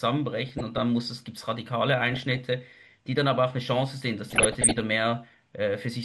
zusammenbrechen und dann muss es, gibt's radikale Einschnitte, die dann aber auch eine Chance sind, dass die Leute wieder mehr äh, für sich